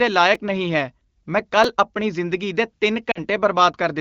ਦੇ ਲਾਇਕ ਨਹੀਂ ਹੈ ਮੈਂ ਕੱਲ੍ਹ ਆਪਣੀ ਜ਼ਿੰਦਗੀ ਦੇ ਤਿੰਨ ਘੰਟੇ ਬਰਬਾਦ ਕਰ